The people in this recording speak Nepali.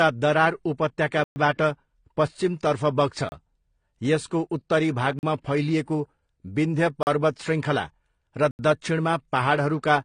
दरार उपत्यकाबाट पश्चिमतर्फ बग्छ, यसको उत्तरी भागमा फैलिएको विन्ध्य पर्वत शृङ्खला र दक्षिणमा पाहाडहरूका